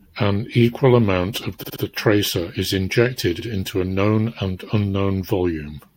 An equal amount of the tracer is injected into a known and unknown volume.